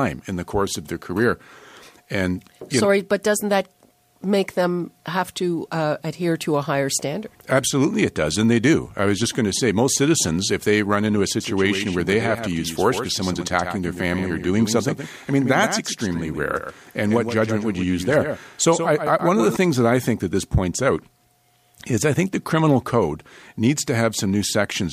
time in the course of their career and sorry know, but doesn't that make them have to uh, adhere to a higher standard. Absolutely, it does, and they do. I was just going to say, most citizens, if they run into a situation where they have to use force because someone's attacking their family or doing something, I mean, that's extremely rare. And what judgment would you use there? So, I, I, one of the things that I think that this points out is I think the criminal code needs to have some new sections